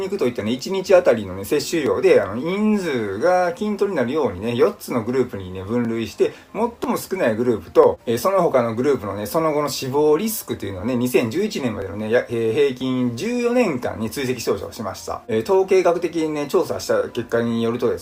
肉といったね、1日あたりのね、摂取量で、あの、人数が均等になるようにね、4つのグループにね、分類して、最も少ないグループと、えー、その他のグループのね、その後の死亡リスクというのをね、2011年までのね、えー、平均14年間に追跡調査をしました。え統計学的にね、調査した結果によるとで